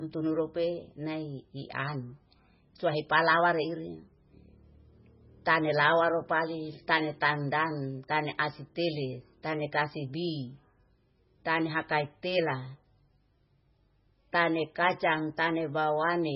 nitu norope nai di an, suhae palawa leire tane lawa rupali tane tandan, tane asiteli, tane kasibi, tenae hakaitela, tane kacang, tane bawane,